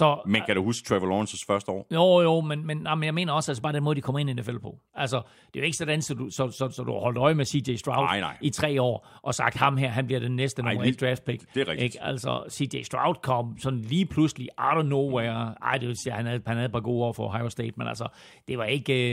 Så, men øh, kan du huske Trevor Lawrences første år? Jo, jo, men, men jamen, jeg mener også altså bare den måde, de kommer ind i NFL på. Altså, det er jo ikke sådan, så du, så, så, så du har holdt øje med CJ Stroud nej, nej. i tre år, og sagt, ham her, han bliver den næste nummer et draft pick. Det er rigtigt. Ikke? Altså, CJ Stroud kom sådan lige pludselig out of nowhere. Ej, det vil sige, han havde, han havde et par gode år for Ohio State, men altså, det var ikke,